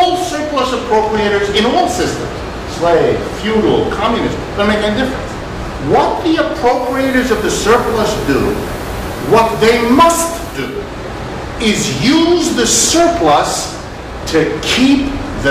surplus appropriators in all systems, slave, feudal, communist, doesn't make any difference. What the appropriators of the surplus do, what they must do, is use the surplus to keep